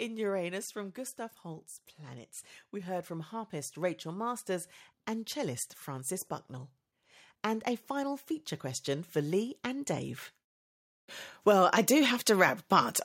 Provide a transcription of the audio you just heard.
in Uranus from Gustav Holst's Planets. We heard from harpist Rachel Masters and cellist Francis Bucknall. And a final feature question for Lee and Dave. Well, I do have to wrap, but